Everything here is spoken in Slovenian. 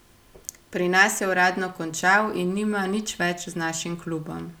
Pri nas je uradno končal in nima nič več z našim klubom.